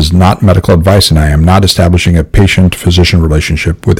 is not medical advice, and I am not establishing a patient physician relationship with